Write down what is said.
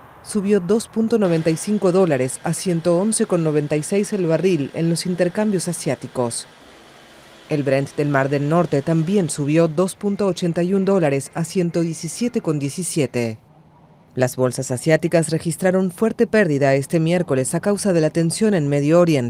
subió 2.95 dólares a 111,96 el barril en los intercambios asiáticos. El Brent del Mar del Norte también subió 2.81 dólares a 117,17. Las bolsas asiáticas registraron fuerte pérdida este miércoles a causa de la tensión en Medio Oriente.